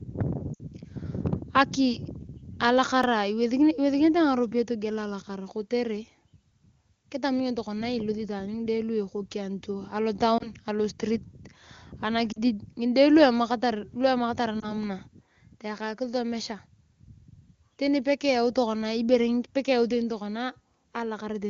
Aki alakara iwesekinete ngaropiyae togula alakara kotere kitama yong tokona ilosi taany ngide lu ekokianito alotauri alostroi ngide lu emamakatar namna toyaka kisomesha teni pekeyau tokona alakara